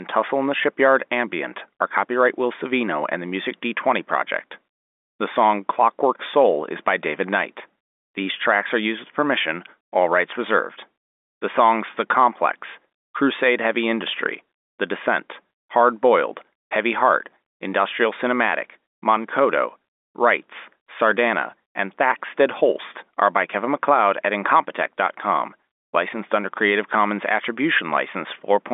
Tussle in the Shipyard Ambient are copyright Will Savino and the Music D20 Project. The song Clockwork Soul is by David Knight. These tracks are used with permission, all rights reserved. The songs The Complex, Crusade Heavy Industry, The Descent, Hard Boiled, Heavy Heart, Industrial Cinematic, Moncoto, Rites, Sardana, and Thaxted Holst are by Kevin MacLeod at Incompetech.com licensed under Creative Commons Attribution License